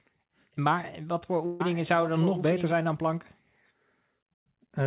Maar wat voor oefeningen zouden dan nog beter zijn dan planken?